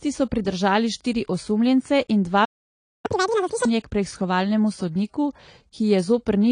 so pridržali štiri osumljence in dva privedli na zaslišanje k preiskovalnemu sodniku, ki je zoper